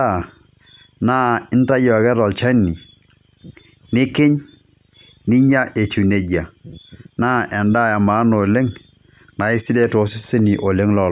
daa, naa intau ake tolchani nikiny' ninya eitiu neijia naa endaa emaana oleng' naa aisidai oleng' too seseni